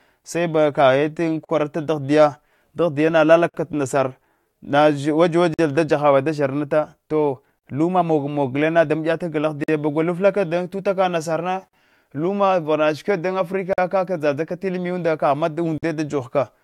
sabakiah beu da kwaratarta dahdiya nara lablaka nasera na nzhiwa waja waja da zharanate to lumaha mogo gulenyya da miyata gol ndaga ahdiya bagwa liflaks dat utaka nasarna luma vaglana shikwat dan africa kaka dzadzaka ta uimiyumd kagh ina unde da joluka